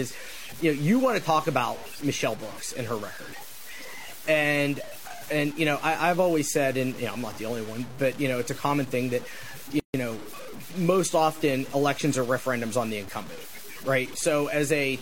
is, you know, you want to talk about Michele Brooks and her record. And and you know, I, I've always said, and you know, I'm not the only one, but you know, it's a common thing that you know most often elections are referendums on the incumbent, right? So as a